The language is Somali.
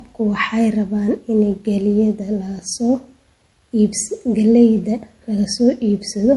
waxay rabaan in galeeyda laga soo iibsado